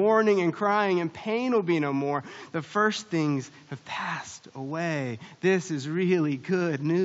Mourning and crying and pain will be no more. The first things have passed away. This is really good